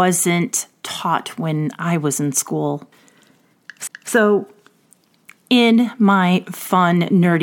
wasn't taught when I was in school. So, in my fun, nerdy